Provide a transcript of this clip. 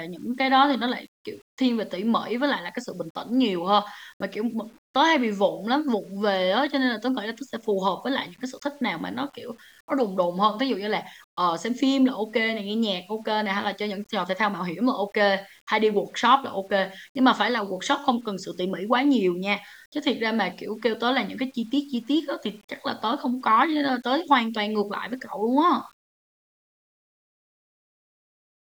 những cái đó thì nó lại kiểu thiên về tỉ mỉ với lại là cái sự bình tĩnh nhiều hơn mà kiểu m- tớ hay bị vụng lắm vụng về á cho nên là tớ nghĩ là tớ sẽ phù hợp với lại những cái sở thích nào mà nó kiểu nó đùng đùng hơn ví dụ như là ờ, xem phim là ok này nghe nhạc ok này hay là chơi những trò thể thao mạo hiểm là ok hay đi workshop là ok nhưng mà phải là workshop không cần sự tỉ mỉ quá nhiều nha chứ thiệt ra mà kiểu kêu tớ là những cái chi tiết chi tiết á thì chắc là tớ không có cho nên là tớ hoàn toàn ngược lại với cậu luôn á